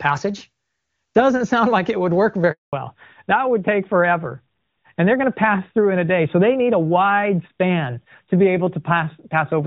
passage? Doesn't sound like it would work very well. That would take forever and they're going to pass through in a day. So they need a wide span to be able to pass, pass over